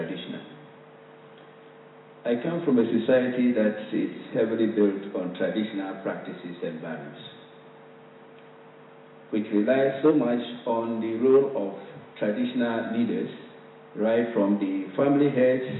traditional. I come from a society that is heavily built on traditional practices and values, which relies so much on the role of traditional leaders, right from the family heads